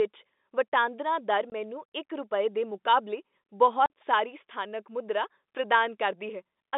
ਵਿੱਚ ਵਟਾਂਦਰਾ ਦਰ ਮੈਨੂੰ ਇੱਕ ਰੁਪਏ, ਦੇ ਮੁਕਾਬਲੇ ਬਹੁਤ ਸਾਰੀ ਸਥਾਨਕ ਮੁਦਰਾ ਪ੍ਰਦਾਨ ਕਰਦੀ ਹੈ